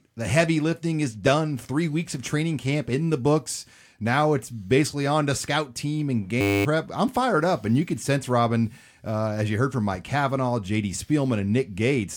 The heavy lifting is done. Three weeks of training camp in the books. Now it's basically on to scout team and game prep. I'm fired up, and you could sense, Robin, uh, as you heard from Mike Cavanaugh, J.D. Spielman, and Nick Gates